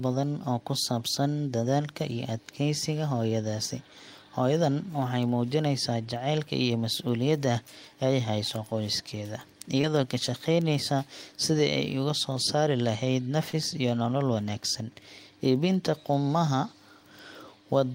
badan oo ku saabsan dadaalka iyo adkaysiga hooyadaasi. Hooyadan waxay muujinaysaa jacaylka iyo masuuliyadda ay u hayso qoyskeeda, iyadoo ka shaqaynaysa sidii ay ugu soo saari lahayd nafis iyo nolol wanaagsan. Iibinta qummanaha